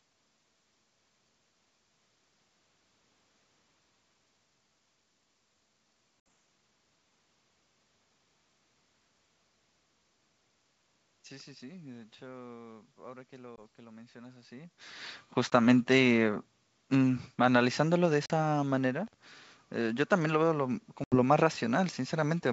Sí, sí, sí. De hecho, ahora que lo, que lo mencionas así. Justamente, mm, analizándolo de esa manera, eh, yo también lo veo lo- como más racional, sinceramente.